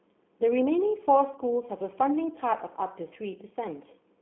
the remaining four schools have a funding cut of up to three per cent